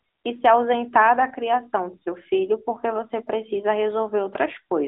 e se ausentar da criação do seu filho porque você precisa resolver outras